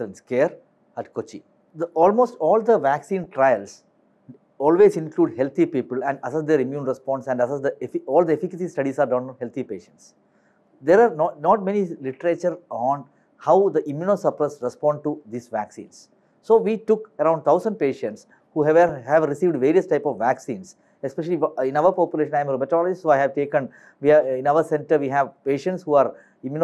Excellence Care at Kochi. The, almost all the vaccine trials always include healthy people and assess their immune response and assess the all the efficacy studies are done on healthy patients. There are not, not many literature on how the immunosuppressed respond to these vaccines. So, we took around 1000 patients who have, have received various type of vaccines especially uh, in our population, I am a rheumatologist, so I have taken, we are, uh, in our center, we have patients who are